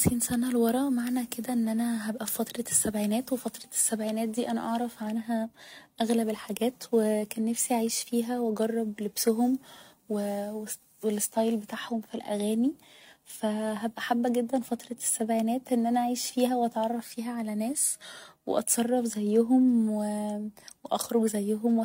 سنة لورا معنى كده ان أنا هبقى في فترة السبعينات و فترة السبعينات دي أنا اعرف عنها اغلب الحاجات و كان نفسي أعيش فيها و اجرب لبسهم و ست و الستايل بتاعهم في الأغاني ف هبقى حابة جدا فترة السبعينات إن أنا أعيش فيها و أتعرف فيها على ناس و أتصرف زيهم و و اخرج زيهم و